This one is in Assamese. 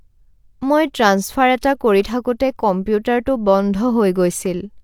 মই ট্ৰেন্সফাৰ এটা কৰি থাকোঁতে কম্পিউটাৰটো বন্ধ হৈ গৈছিল।